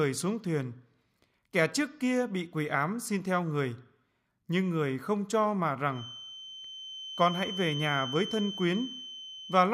người xuống thuyền, kẻ trước kia bị quỷ ám xin theo người, nhưng người không cho mà rằng, con hãy về nhà với thân quyến và